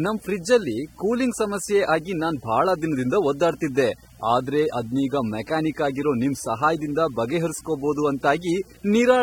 ನಮ್ ಫ್ರಿಜ್ಜಲ್ಲಿ ಕೂಲಿಂಗ್ ಸಮಸ್ಯೆ ಆಗಿ ನಾನ್ ಭಾಳ ದಿನದಿಂದ ಒದ್ದಾಡ್ತಿದ್ದೆ, ಆದ್ರೆ ಅದ್ನೀಗ ಮೆಕಾನಿಕ್ ಆಗಿರೋ ನಿಮ್ ಸಹಾಯ್ದಿಂದ ಬಗೆಹರಿಸ್ಕೋಬೋದು ಅಂತಾಗಿ ನಿರಾಳ